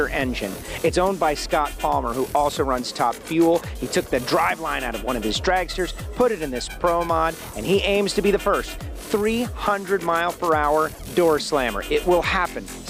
engine. It's owned by Scott Palmer, who also runs Top Fuel. He took the drive line out of one of his dragsters, put it in this Pro Mod, and he aims to be the first 300 mile per hour door slammer. It will happen